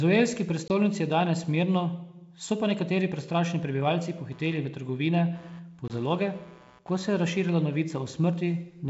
venezuelski prestolnici je danes mirno, so pa nekateri prestrašeni prebivalci pohiteli v trgovine po zaloge, ko se je razširila novica o smrti